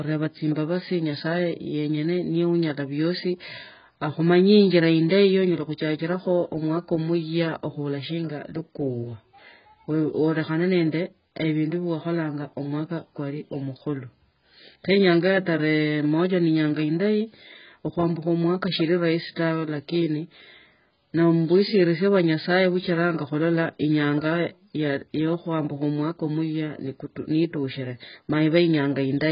oreba chibambasi nyasaye wenyene onyala biosi akhumanyinge injira indayi ye onyola khuchakilacho omwaka muya khuda shinga takuuwa, kho ulokhanr nende ebindu bia wakholanga omwaka kwali omukhuli khu enyanga ya tarehe moja.